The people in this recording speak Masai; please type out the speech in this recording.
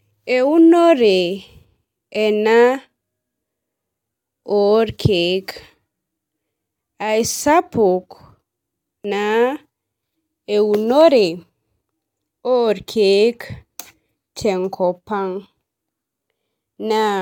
eunore ena oo irkeek. Eisapuk naa eunore oo irkeek te nkop ang'. Naa